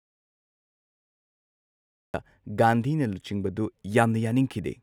ꯒꯥꯟꯙꯤꯅ ꯂꯨꯆꯤꯡꯕꯗꯨ ꯌꯥꯝꯅ ꯌꯥꯅꯤꯡꯈꯤꯗꯦ꯫